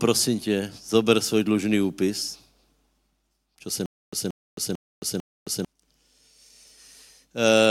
prosím tě, zober svůj dlužný úpis, čo se E,